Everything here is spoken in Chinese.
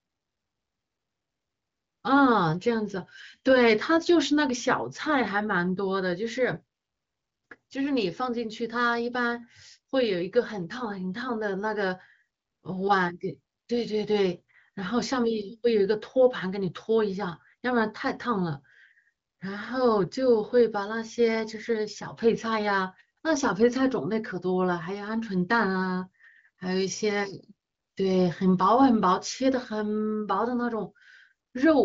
嗯，这样子，对，它就是那个小菜还蛮多的，就是就是你放进去，它一般会有一个很烫很烫的那个碗给，对对对，然后下面会有一个托盘给你托一下，要不然太烫了。然后就会把那些就是小配菜呀，那小配菜种类可多了，还有鹌鹑蛋啊，还有一些对很薄很薄切的很薄的那种。肉